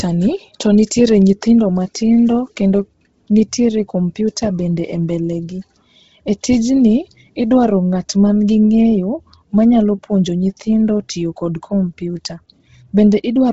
pichani to nitiere nyithindo matindo kendo nitiere computer bende embelegi. Etijni idwaro ng'at mangi ng'eyo manyalo puonjo nyithindo tiyo kod computer. Bende idwaro